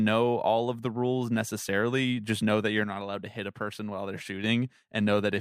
know all of the rules necessarily just know that you're not allowed to hit a person while they're shooting and know that if